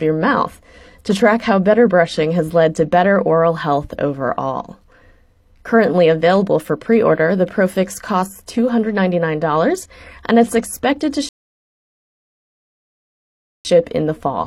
your mouth to track how better brushing has led to better oral health overall. Currently available for pre order, the Prophix costs $299 and it's expected to ship in the fall.